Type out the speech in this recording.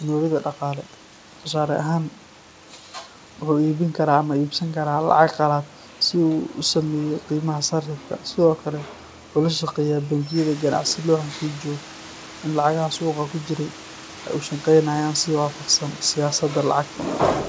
xasilloonida dhaqaale. Tusaale ahaan, wuxuu iibin karaa ama iibsan karaa lacag qalaad si uu u saameeyo qiimaha sarifka. Sidoo kale, wuxuu la shaqeeyaa bangiyada ganacsiga si loo xaqiijiyo in lacagaha suuqa ku jira ay u shaqaynayaan si waafaqsan siyaasadda lacagta.